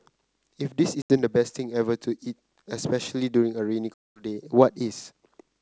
if this isn't the best thing ever to eat especially during a rainy day what is